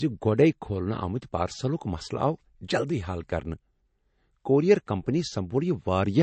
ز گۄڈے کھولنہٕ آمتِہ پارسلُک مسلہٕ آو جلدٕی حل کرنہٕ۔ کورئیر کمپنی سمبول یہ واریاہ